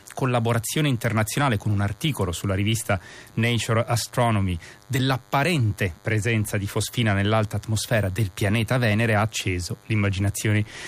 collaborazione internazionale con un articolo sulla rivista Nature Astronomy dell'apparente presenza di fosfina nell'alta atmosfera del pianeta Venere ha acceso l'immaginazione